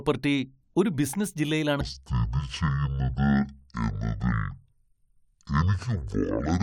property ഒരു business ജില്ലയിലാണ് സ്ഥിതിചെയ്യുന്നത് എന്നതിൽ എനിക്ക് വളരെ